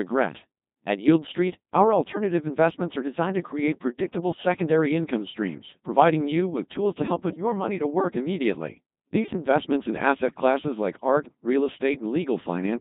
regret. At Yieldstreet, our alternative investments are designed to create predictable secondary income streams, providing you with tools to help put your money to work immediately. These investments in asset classes like art, real estate, and legal finance